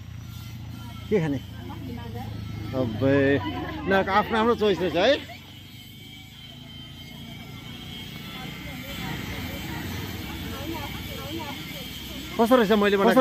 के खाने सबै उनीहरूको आफ्नो आफ्नो चोइस रहेछ है कस्तो रहेछ मैले बनाएको